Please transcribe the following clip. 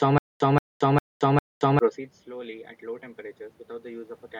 proceeds slowly at low temperatures without the use of a catalyst.